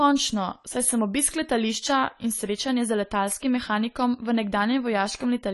Končno, saj sem obisk letališča in srečanje z letalskim mehanikom v nekdanjem vojaškem